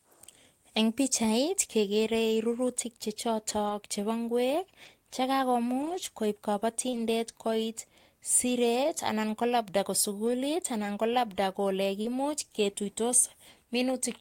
Eng pichait, kegeere rurutik chechotok chebo ingwek che kakomuch koip kabatiindet koit siret anan ko labda ko sukulit anan ko labda ko ole kimuch ketuitos minutik